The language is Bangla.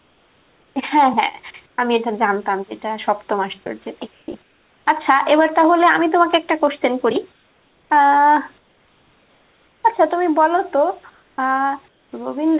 হ্যাঁ হ্যাঁ আমি এটা জানতাম যে এটা সপ্তম আশ্চর্যের একটি আচ্ছা এবার তাহলে আমি তোমাকে একটা কোশ্চেন করি আহ আচ্ছা তুমি বলো তো আহ রবীন্দ্রনাথ